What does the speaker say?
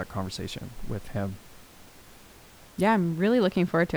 that conversation with him. Yeah, I'm really looking forward to